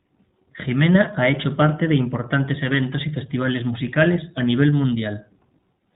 Jimena ha hecho parte de importantes eventos y festivales musicales a nivel mundial.